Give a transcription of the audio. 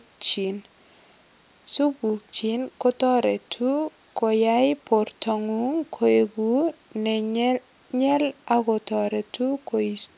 chik. Supukyik kotoreti ko koyai bortongung koegu nenyelnyel ak kotoretu koistoi